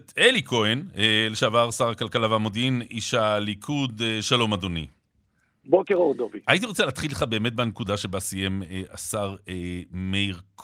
אלי כהן, אה, לשעבר שר הכלכלה והמודיעין, איש הליכוד. אה, שלום, אדוני. בוקר אור, דובי. הייתי רוצה להתחיל לך באמת בנקודה שבה סיים השר מאיר